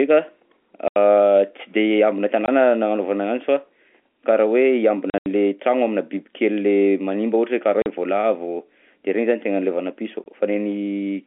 ndreka a sy de aminà tagnana nagnanovana agnanjy fa karaha hiambina anle tragno aminà bibikely manimba karaha hoe voalavo de reny zany tena ilevana piso, fa nen'ny